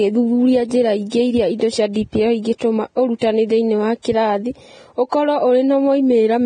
ũgĩthuthuria njĩra ingĩ iria indo cia DPL ingĩtũma ũrutani thĩinĩ wa kĩrathi ũkorũo ũrĩ na moimĩrĩro